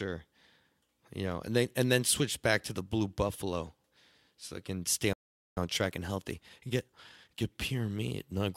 sure you know, and then and then switch back to the blue buffalo, so I can stay on track and healthy. get get pure meat, not